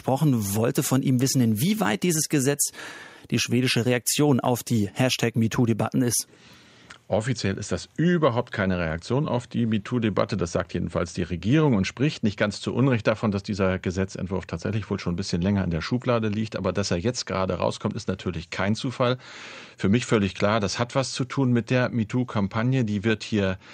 gesprochen, wollte von ihm wissen, inwieweit dieses Gesetz die schwedische Reaktion auf die Hashtag MeToo-Debatten ist. Offiziell ist das überhaupt keine Reaktion auf die MeToo-Debatte. Das sagt jedenfalls die Regierung und spricht nicht ganz zu Unrecht davon, dass dieser Gesetzentwurf tatsächlich wohl schon ein bisschen länger in der Schublade liegt. Aber dass er jetzt gerade rauskommt, ist natürlich kein Zufall. Für mich völlig klar, das hat was zu tun mit der MeToo-Kampagne. Die wird hier